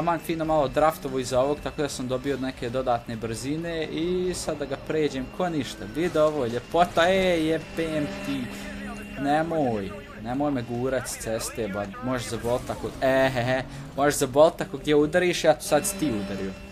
taman fino malo draftovo iza ovog, tako da sam dobio neke dodatne brzine i sad da ga pređem, ko ništa, vidi ovo, ljepota, e, je PMT, nemoj, nemoj me gurac ceste, ba, možeš za bolt ako, e, možeš za bolt ako gdje udariš, ja tu sad ti udario,